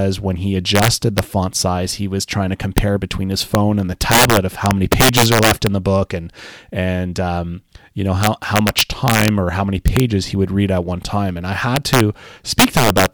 when he adjusted the font size he was trying to compare between his phone and the tablet of how many pages are left in the book and and um, you know how how much time or how many pages he would read at one time and i had to speak to him about